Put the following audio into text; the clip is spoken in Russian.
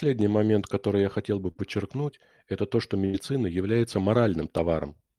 Последний момент, который я хотел бы подчеркнуть, это то, что медицина является моральным товаром.